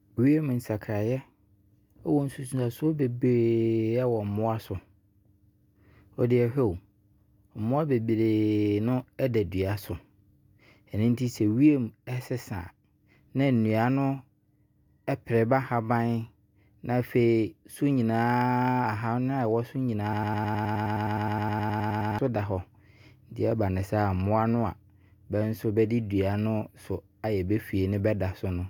Wiem nsakraeɛ wɔ nsusansoɔ bebree wɔ mmoa so. Wo deɛ hwɛ o, mmoa bebree no da dua so. Ɛno nti sɛ wiem sesan a, na nnua no ɛpre ba haban, na afei, so nyinaa, ahane a ɛwɔ so nyinaa so da hɔ. Ɛno nti ɛba no saa, mmoa no a bɛde dua no so ayɛ bɛfie ne bɛda so no